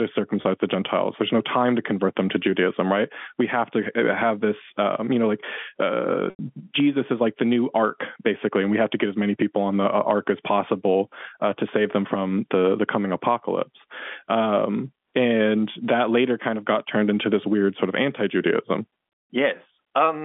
to circumcise the Gentiles. There's no time to convert them to Judaism, right? We have to have this, um, you know, like uh, Jesus is like the new ark, basically, and we have to get as many people on the uh, ark as possible uh, to save them from the the coming apocalypse. Um, and that later kind of got turned into this weird sort of anti-Judaism. Yes. Um